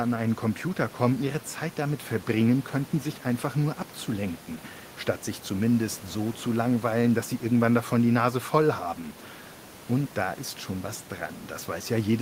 an einen Computer kommen, ihre Zeit damit verbringen könnten, sich einfach nur abzulenken, statt sich zumindest so zu langweilen, dass sie irgendwann davon die Nase voll haben. Und da ist schon was dran, das weiß ja jedes